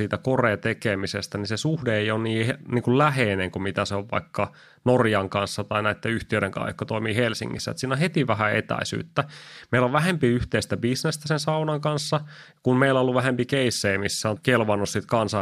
siitä korea tekemisestä niin se suhde ei ole niin, niin kuin läheinen kuin mitä se on vaikka Norjan kanssa tai näiden yhtiöiden kanssa, jotka toimii Helsingissä. Et siinä on heti vähän etäisyyttä. Meillä on vähempi yhteistä bisnestä sen saunan kanssa, kun meillä on ollut vähempi keissejä, missä on kelvannut sit kansainvälinen